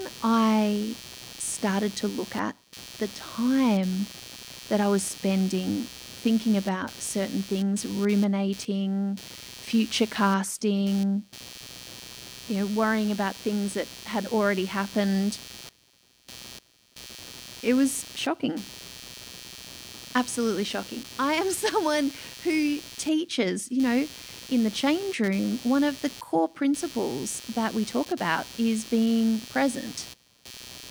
I started to look at the time that I was spending thinking about certain things, ruminating, future casting, you know, worrying about things that had already happened. It was shocking. Absolutely shocking. I am someone who teaches, you know, in the change room, one of the core principles that we talk about is being present